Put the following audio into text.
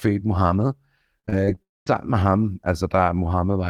profet Mohammed, øh, sammen med ham, altså da Mohammed var